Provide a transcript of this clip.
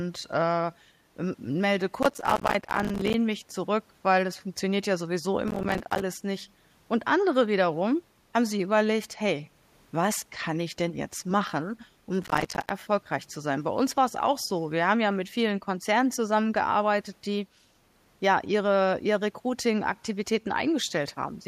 und äh, melde Kurzarbeit an, lehne mich zurück, weil das funktioniert ja sowieso im Moment alles nicht. Und andere wiederum haben sie überlegt, hey, was kann ich denn jetzt machen, um weiter erfolgreich zu sein. Bei uns war es auch so. Wir haben ja mit vielen Konzernen zusammengearbeitet, die ja ihre, ihre Recruiting-Aktivitäten eingestellt haben.